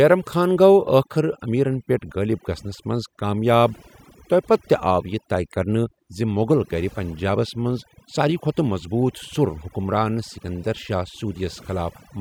بیرم خان گوٚو ٲخر امیرن پٮ۪ٹھ غٲلب گژھنَس منٛز کامیاب، توٚپتہٕ، تہٕ آو یہٕ طے کرنہٕ زِ مغل کٔرِ پنجابس منٛز ساری کھوتہٕ مضبوٗط سُر حکمران سکندر شاہ سوری یَس خٕلاف